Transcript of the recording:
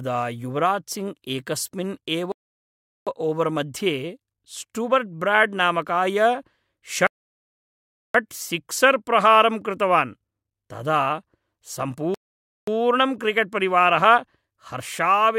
यदा युवराज् सिङ्घ् एकस्मिन् एव ओवर् मध्ये स्टूवर्ट् ब्राड् नामकाय षट् सिक्सर् प्रहारं कृतवान्, तदा सम्पूर्णं क्रिकेट् परिवारः हर्षावेशम्